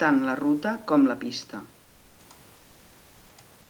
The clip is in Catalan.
tant la ruta com la pista.